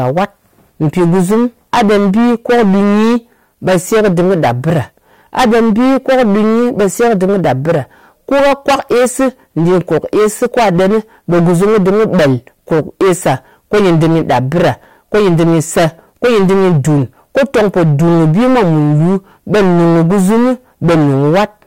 wat. Mpì guzum a ɗen bi ko kɨ ɗu nyi, ɓe se kɨ dɨm kɨ ɗa ɓɨ ɗa. A ɗen bi ko kɨ dɨm kɨ ɗu nyi, ɓe se kɨ dɨm kɨ ɗap bɨ ɗa. Ko gha kwak esɨ nɗin kùlk esɨ kwa ɗenɨ, ɓe guzum kɨ dɨm kɨ ɓèl kùlk es ɗa, ko nyɨ dɨm nyɨ ɗap bɨ ɗa, ko nyɨ dɨm nyɨ sè, ko nyɨ dɨm nyɨ dùn bɨ ɗa. Ko tong pò dùn kɨ̀ bi mwa mùn nlù. Ɓe nùng kɨ guzum, ɓe nùng wat.